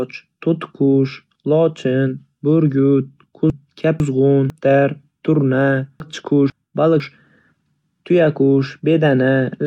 to'tiqush, lochin, burgut, quzg'un, kaptar, turna, baliqchi qush, tuyaqush, bedana,